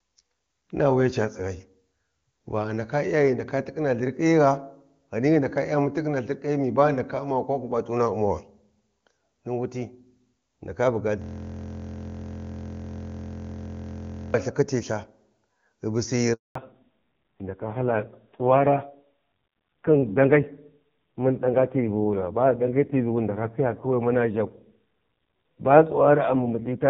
Na wuya ca tsighai va ghi ndaka iya mun tikkhina lharkyiyi gha, Ghani ghu ndaka iya mun tikkhina lharkyiyi mi ba ghu ndaka umma Kwaku ba du na umma wa. Ni wuti ghu ndaka buga ghu lthikkhiti ltha ghi busi gyirza ghi ndaka hala tsuwara khin dangai mun danga ti vuwuna ba ghu dangi ti vuwuni ghu ndaka khiya khiwa muna zhau ba tsuwari a bubulthita